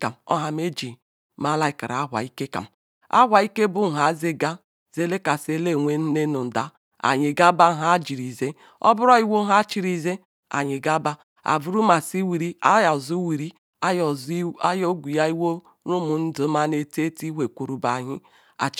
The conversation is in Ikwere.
oha mz fii were owha ike awha buhazaga ze lekaisi elewzinne nu nda nyegaba nha jinze obala iwo nharjirzea oyiga ba ogburu masi wiri ayaozu wuri oyiokwuya iwo rumumu zima nu etieti whekunhaba